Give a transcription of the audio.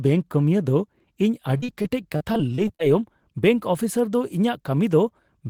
bank ᱠᱟᱹᱢᱤᱭᱟᱹ ᱫᱚ ᱤᱧ ᱥᱟᱶ ᱟᱹᱰᱤ ᱠᱮᱴᱮᱡ ᱠᱟᱛᱷᱟ ᱞᱟᱹᱭ ᱛᱟᱭᱚᱢ ᱵᱮᱝᱠ ᱚᱯᱷᱤᱥᱟᱨ ᱫᱚ ᱤᱧᱟᱹᱜ ᱠᱟᱹᱢᱤ ᱫᱚ